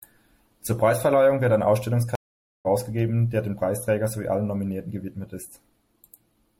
Zur Preisverleihung wird ein Ausstellungskatalog herausgegeben, der dem Preisträger sowie allen Nominierten gewidmet ist.